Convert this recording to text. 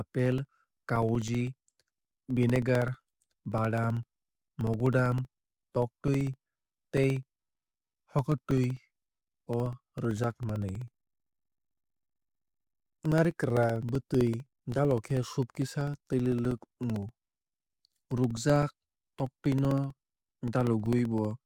apple kaoji vinegar badam mogodam toktui tei hokutwui o rwjak manwui. Narikra bwtwui dalogkhe soup kisa twuilwluk ongo. Rukjak toktwui no dalogwui bo